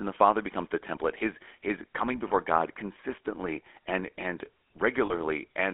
in the Father becomes the template. His his coming before God consistently and and regularly and